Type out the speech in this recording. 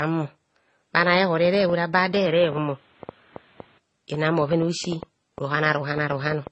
atanmo bhanai a’ehore ora bado ehere humor eron bhoven a’osi rohan rohan a’rohan